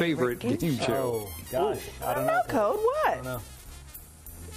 favorite, favorite game, game, show? Oh, gosh, I don't, I don't know. Code what? Know.